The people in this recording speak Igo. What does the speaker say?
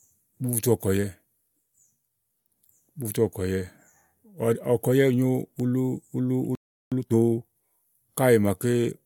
bubutu ɔ̀kɔ̀yɛ, bubutu ɔ̀kɔ̀yɛ ɔ̀kɔ̀yɛ nyòo ulu ulu ulu tòo káèè è màaké